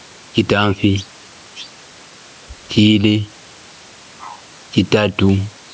Chitafi. chili. chitatu.